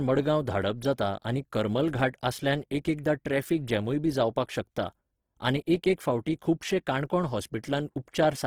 मडगांव धाडप जाता आनी करमल घाट आसल्यान एकएकदा ट्रॅफीक जामुय बी जावपाक शकता. आनी एक एक फावटी खुबशे काणकोण हॉस्पिटलान उपचार